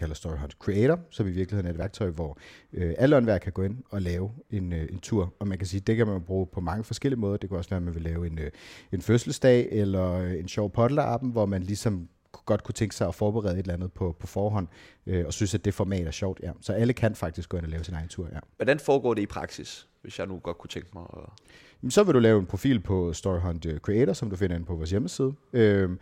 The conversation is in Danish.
kalder Storyhunt Creator, som i virkeligheden er et værktøj, hvor øh, alle åndværk kan gå ind og lave en, en tur. Og man kan sige, det kan man bruge på mange forskellige måder. Det kan også være, at man vil lave en, en fødselsdag eller en sjov potlerappen, hvor man ligesom godt kunne tænke sig at forberede et eller andet på, på forhånd, øh, og synes, at det format er sjovt. Ja. Så alle kan faktisk gå ind og lave sin egen tur. Ja. Hvordan foregår det i praksis? hvis jeg nu godt kunne tænke mig. Og... Jamen, så vil du lave en profil på Storyhunt øh, Creator, som du finder inde på vores hjemmeside. Øhm,